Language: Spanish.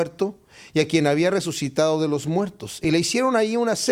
muerto y a quien había resucitado de los muertos. Y le hicieron ahí una cena.